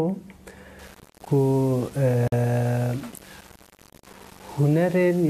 ku hunerên